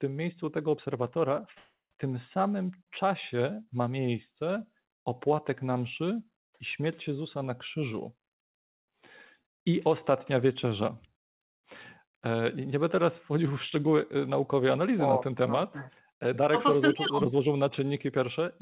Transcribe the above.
tym miejscu tego obserwatora w tym samym czasie ma miejsce opłatek na mszy i śmierć Jezusa na krzyżu i Ostatnia Wieczerza. E, nie będę teraz wchodził w szczegóły e, naukowej analizy o, na ten temat. No. E, Darek to rozłożył, rozłożył na czynniki pierwsze